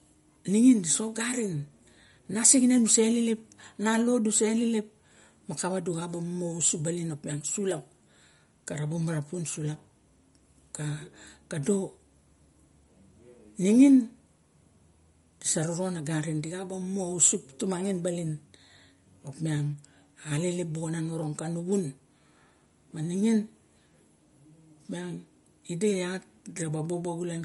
ningin disa ogarin nasixinen du sa lelep nalo du sa elelep ma kawa di xa ba mumu ausup baling opiang sulap kara bu marapun sulap kade ningin dixo roron aganin dixa ba mumu asup tumangin baling opiang alelep bu onan orong ma ringim miang ide iat ira ba iwen